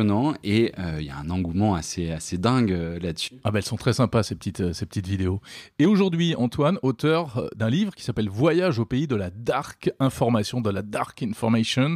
passionnant et euh, il y a un engouement assez, assez dingue euh, là-dessus. Ah bah, elles sont très sympas ces petites, euh, ces petites vidéos. Et aujourd'hui, Antoine, auteur d'un livre qui s'appelle Voyage au pays de la dark information, de la dark information,